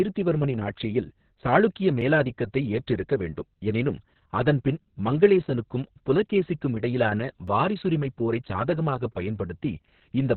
கீர்த்திவர்மனின் ஆட்சியில் சாளுக்கிய மேலாதிக்கத்தை ஏற்றிருக்க வேண்டும், எனினும் அதன்பின் மங்களேசனுக்கும் புலகேசிக்கும் இடையிலான வாரிசுரிமைப் போரைச் சாதகமாகப் பயன்படுத்தி இந்தப்